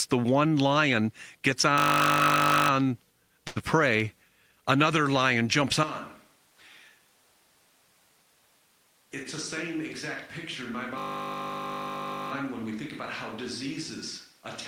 the one lion gets on the prey, another lion jumps on. It's the same exact picture in my mind when we think about how diseases attack